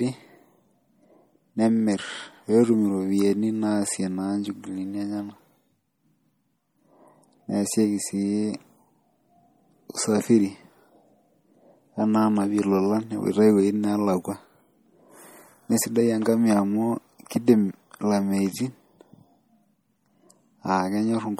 nemir pee etumoki naa ataasie nchugulini enyenakneesieki sii, usafiri, enapi lolan naa sidai enkamia amu kidim ilameitin.aa kenyor